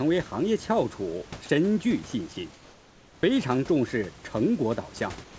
为行业翘楚深具信心，非常重视成果导向。